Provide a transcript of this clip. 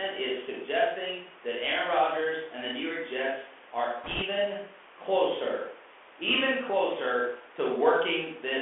is suggesting that Aaron Rodgers and the New York Jets are even closer, even mm. closer to working this